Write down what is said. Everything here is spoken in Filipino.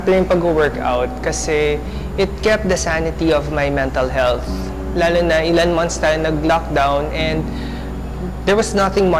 yung pag-workout kasi it kept the sanity of my mental health. Lalo na ilan months tayo nag-lockdown and there was nothing